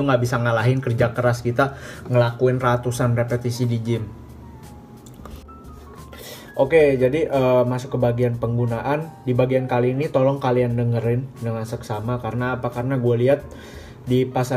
nggak bisa ngalahin kerja keras kita ngelakuin ratusan repetisi di gym. Oke, jadi uh, masuk ke bagian penggunaan. Di bagian kali ini tolong kalian dengerin dengan seksama karena apa? Karena gue lihat di pasar